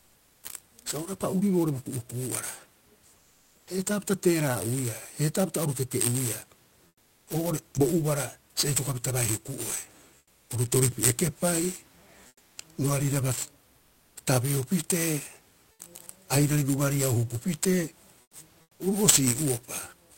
sa o rapa'uriboo oo'ore bo ku'uku'u'ara, heetaapita teera'a'uiia, heetaapita oru keke'uiaa, oo'ore bo ubara sa itokopapita bai huku'oe, oru toripi'e kepai roariraba tabeo pitee, airari rubariau huku pitee. Uruu'osii'uopa,